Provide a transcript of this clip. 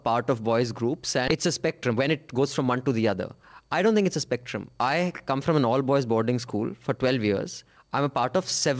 part of boys groups and it's a spectrum when it goes from one to the other i don't think it's a spectrum i come from an all boys boarding school for 12 years i'm a part of several